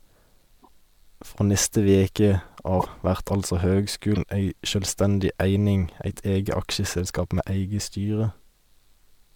Frå neste veke av vert altså høgskulen ei sjølvstendig eining , eit eige aksjeselskap med eige styre.